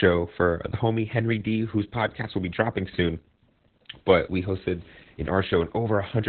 show for the homie Henry D, whose podcast will be dropping soon. But we hosted an art show and over 100